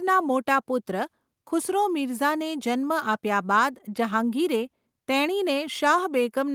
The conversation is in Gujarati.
મોટા પુત્ર ખુસરો મિર્ઝાને જન્મ આપ્યા બાદ જહાંગીરે તેણીને શાહ બેગમના